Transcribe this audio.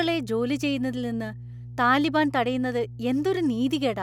ജോലി ചെയ്യുന്നതിൽ നിന്ന് താലിബാൻ തടയുന്നത് എന്തൊരു നീതികേടാ!